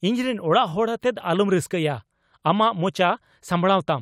ᱤᱧᱨᱮᱱ ᱚᱲᱟᱜ ᱦᱚᱲ ᱟᱛᱮᱫ ᱟᱞᱚᱢ ᱨᱟᱹᱥᱠᱟᱹᱭᱟ ! ᱟᱢᱟᱜ ᱢᱚᱪᱟ ᱥᱟᱸᱵᱲᱟᱣᱛᱟᱢ